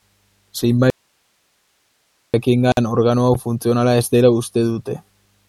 Zenbait gizakiengan organo hau funtzionala ez dela uste dute.